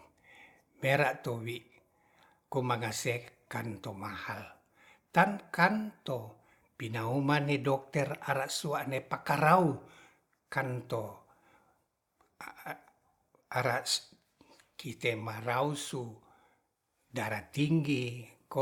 pera towi komagase kan tomahal tan kan to pinauman idokter ara sua'ne pakarau kan to ara kite marau su dara tinggi